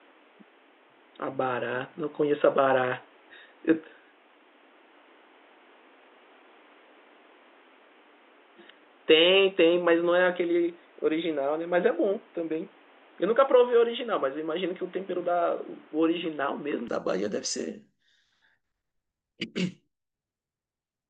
A bará, não conheço a bará. Eu- Tem, tem, mas não é aquele original, né? Mas é bom também. Eu nunca provei o original, mas eu imagino que o tempero da o original mesmo da Bahia deve ser.